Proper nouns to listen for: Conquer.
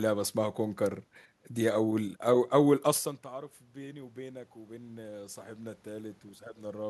لعبة اسمها كونكر دي أول أو أول أصلا تعارف بيني وبينك وبين صاحبنا التالت وصاحبنا الرابع